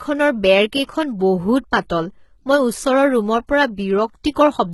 বেৰকেইখন বহুত পাতল, মই ওচৰৰ ৰুমৰ পৰা বিৰক্তিকৰ